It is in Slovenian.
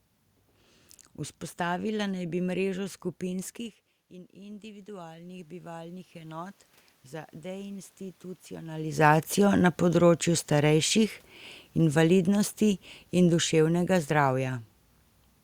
Vzpostavila naj bi mrežo skupinskih in individualnih bivalnih enot za deinstitucionalizacijo na področju starejših, invalidnosti in duševnega zdravja.